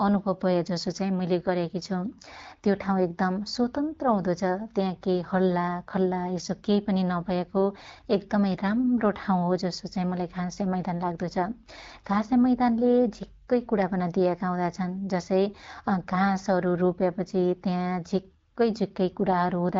अनुभव भयाजसो चाई मुइले गर्याकी छु । त्यो ठाँउ एकदम स्वतन्त्र हुदो छ, त्या केइ हल्ला खल्ला यसो केइपनी नभयाको एकदमै राम्रो ठाँउ हो जसो चाइ मुलाई घासेमैदान लाग्दो छ । घासेमैदानले झिक्कै कुणापन दियाका हुदाछन् । जसै घासहरु रोप्यापछि त्या झिक्कै झिक्कै कुराहरु